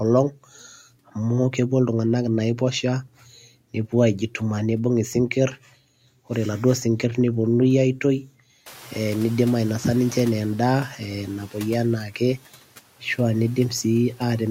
enkolong'.amu kepuo iltunganak enaiposha, nepuo aijituma, nibung' isinkir, ore iladuoo sinkir, nepuonunui aitoi, nidim ainosa ninche anaa edaa, napuoiyie anaake, ashu aanidim sii atimiraki